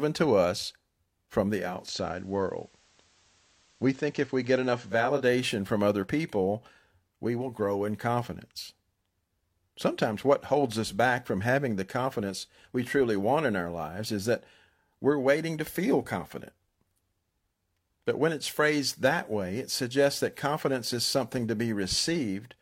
to us from the outside world. We think if we get enough validation from other people, we will grow in confidence. Sometimes what holds us back from having the confidence we truly want in our lives is that we're waiting to feel confident. But when it's phrased that way, it suggests that confidence is something to be received